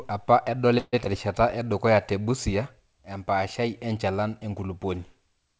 apa edoli terishata edukuya te Busia empaashai enchalan enkulupuoni.